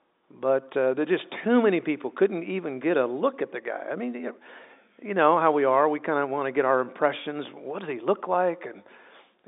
but uh, there just too many people couldn't even get a look at the guy. I mean, you know how we are. We kind of want to get our impressions. What does he look like? And,